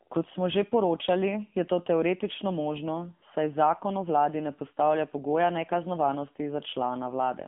Kot smo že poročali, je to teoretično možno, saj zakon o vladi ne postavlja pogoja nekaznovanosti za člane vlade.